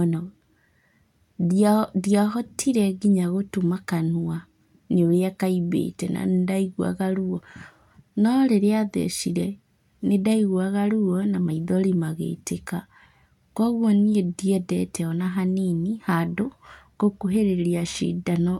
mũno ndiahotire nginya gũtuma kanua nĩ ũrĩa kaimbĩte na nĩ ndaiguaga ruo. No rĩrĩa athecire, nĩ ndaiguaga ruo na maithori magĩitĩka. Koguo niĩ ndiendete ona hanini handũ ngũkuhĩrĩria cindano